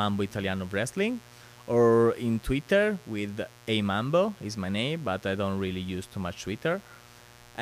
Mambo Italiano Wrestling or in Twitter with A Mambo is my name, but I don't really use too much Twitter.